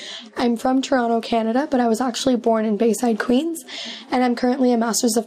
I'm from Toronto, Canada, but I was actually born in Bayside, Queens, and I'm currently a Master's of